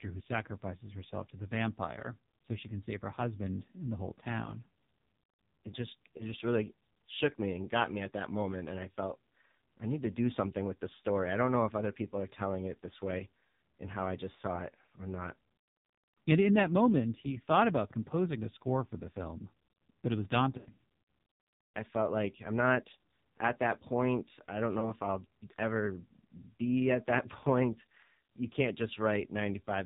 who sacrifices herself to the vampire so she can save her husband and the whole town. It just it just really shook me and got me at that moment and I felt I need to do something with this story. I don't know if other people are telling it this way and how I just saw it or not. And in that moment, he thought about composing a score for the film, but it was daunting. I felt like I'm not at that point. I don't know if I'll ever be at that point. You can't just write 95